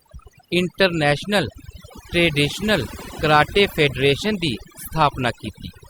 International traditional karate federation दी स्थापना कीती।